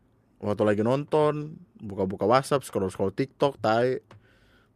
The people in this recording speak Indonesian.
waktu lagi nonton buka-buka WhatsApp scroll-scroll TikTok tai